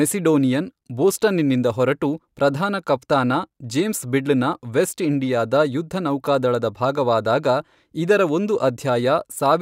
Macedonian, ಬೋಸ್ಟನ್ನಿಂದ ಹೊರಟು ಪ್ರಧಾನ ಕಫ್ತಾನ 'ಜೇಮ್ಸ್ ಬಿಡ್ಲ್'ನ ವೆಸ್ಟ್ ಇಂಡಿಯಾದ ಯುದ್ಧ ನೌಕಾದಳದ ಭಾಗವಾದಾಗ ಇದರ ಒಂದು ಅಧ್ಯಾಯ